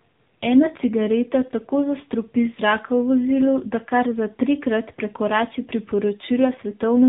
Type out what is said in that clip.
Ena cigareta tako zastrupi zrak v vozilu, da kar za trikrat prekorači priporočila Svetovne